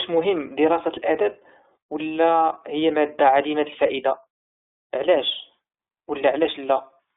مهم دراسة الادب ولا هي ماده عديمه الفائدة وعلاش ولا علاش لا؟